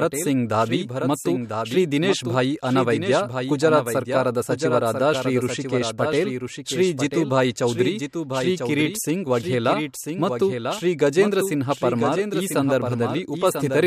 ಪಟೇಲ್, ಶ್ರೀ ಭರತ್ ಸಿಂಗ್ ಧಾಬಿ ಮತ್ತು ಶ್ರೀ ದಿನೇಶ್ ಭಾಯಿ ಅನವೈದ್ಯ, ಗುಜರಾತ್ ಸರ್ಕಾರದ ಸಚಿವರಾದ ಶ್ರೀ ರುಶಿಕೇಶ್ ಪಟೇಲ್, ಶ್ರೀ ಜಿತುಭಾಯಿ ಚೌಧರಿ, ಶ್ರೀ ಕಿರೀಟ್ ಸಿಂಗ್ ವಘೇಲಾ ಮತ್ತು ಶ್ರೀ ಗಜೇಂದ್ರಸಿನ್ಹ ಪರ್ಮಾರ್ ಈ